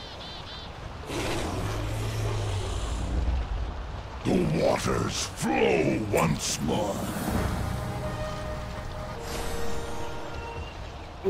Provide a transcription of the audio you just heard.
waters flow once more.